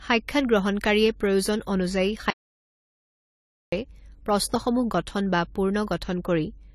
সাক্ষাৎ গ্ৰহণকাৰীয়ে প্ৰয়োজন অনুযায়ী প্ৰশ্নসমূহ গঠন বা পূৰ্ণগঠন কৰি